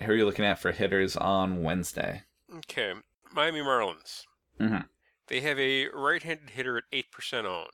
who are you looking at for hitters on Wednesday? Okay, Miami Marlins. Mm-hmm. They have a right handed hitter at 8% owned.